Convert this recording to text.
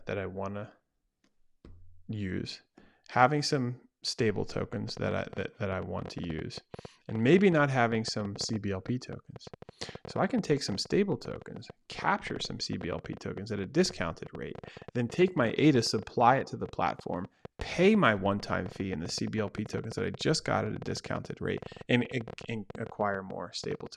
that I want to use, having some stable tokens that I, that, that I want to use, and maybe not having some CBLP tokens. So I can take some stable tokens, capture some CBLP tokens at a discounted rate, then take my ADA, supply it to the platform, pay my one-time fee in the CBLP tokens that I just got at a discounted rate, and, and acquire more stable